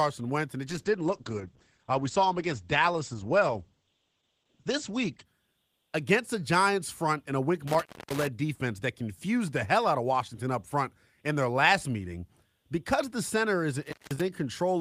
Carson Wentz, and it just didn't look good. Uh, we saw him against Dallas as well. This week, against a Giants front and a Wink led defense that confused the hell out of Washington up front in their last meeting, because the center is in control